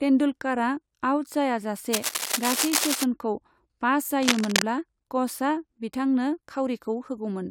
तेन्दुलकारआ out जायाजासे गासै सेसनखौ पास जायोमोनब्ला कचआ बिथांनो खावरिखौ होगौमोन।